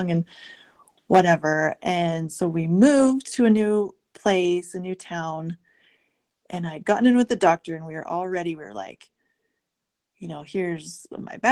and whatever. And so we moved to a new place, a new town. And I'd gotten in with the doctor, and we were all ready. We were like, you know, here's my